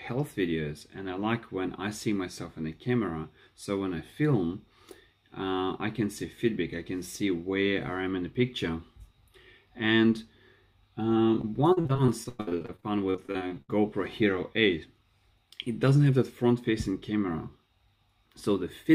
health videos and I like when I see myself in the camera so when I film uh, I can see feedback I can see where I am in the picture and um, one downside that I found with the GoPro Hero 8, it doesn't have that front-facing camera, so the